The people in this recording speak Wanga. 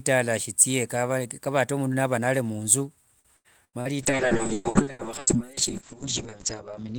mwitala shichie, kava ata mundu nali munthu. Omanye litala onyala khurura, omanye vakhasi muvunji sivavethanga vaminifu